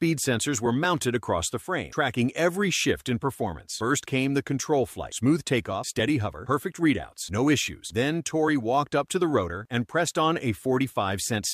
Speed sensors were mounted across the frame, tracking every shift in performance. First came the control flight, smooth takeoff, steady hover, perfect readouts, no issues. Then Tory walked up to to the rotor and pressed on a 45 cent